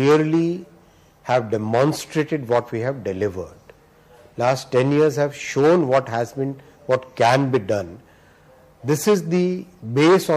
clearly have demonstrated what we have delivered last 10 years have shown what has been what can be done. This is the base